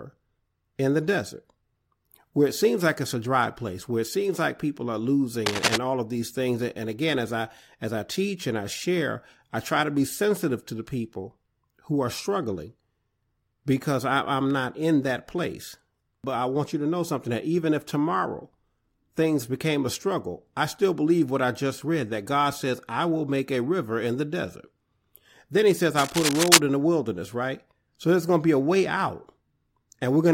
in the desert where it seems like it's a dry place, where it seems like people are losing and, and all of these things. And again, as I, as I teach and I share, I try to be sensitive to the people who are struggling because I, I'm not in that place. But I want you to know something that even if tomorrow things became a struggle, I still believe what I just read that God says, I will make a river in the desert. Then he says, I put a road in the wilderness, right? So there's going to be a way out and we're going